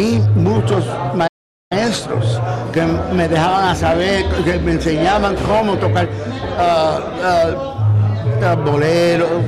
muchos maestros que me dejaban saber, que me enseñaban cómo tocar eh, eh, bolero,